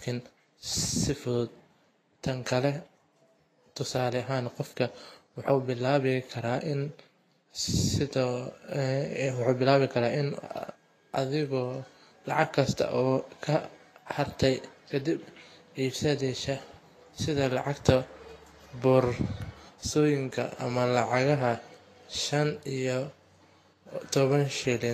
arkin si fudud. Tusaale ahaan, qofka wuxuu bilaabi karaa inuu dhigo lacag kasta oo ka soo hartay kadib iibsashada, sida lacagta boorsooyinka ama lacagaha shan iyo toban shilin,